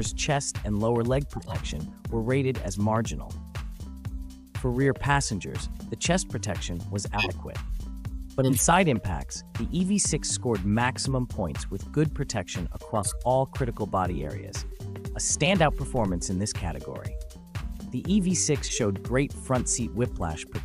chest and lower leg protection were rated as marginal, for rear passengers, the chest protection was adequate. But in side impacts, the EV6 scored maximum points with good protection across all critical body areas, a standout performance in this category. The EV6 showed great front seat whiplash